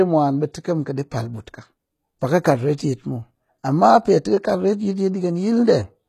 mwan tekkem kɨ ɗi pal mutka baka kat reyit muw. Amma pe ti kɨ kat retyit ɗi ɗikɨn yil ɗe